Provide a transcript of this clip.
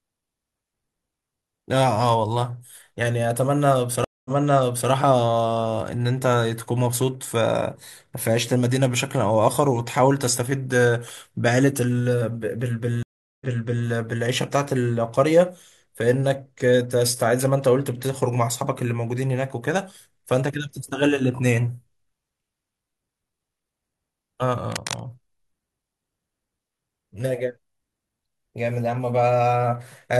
اه اه والله يعني اتمنى بصراحة ان انت تكون مبسوط في في عيشة المدينة بشكل او اخر وتحاول تستفيد بعيلة ال... بال... بال... بالعيشة بتاعت القرية فانك تستعيد زي ما انت قلت بتخرج مع اصحابك اللي موجودين هناك وكده فانت كده بتستغل الاتنين اه اه اه لا جامد جامد يا عم بقى